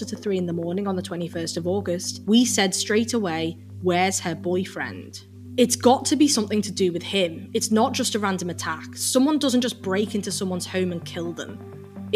to three in the morning on the 21st of August, we said straight away, Where's her boyfriend? It's got to be something to do with him. It's not just a random attack. Someone doesn't just break into someone's home and kill them.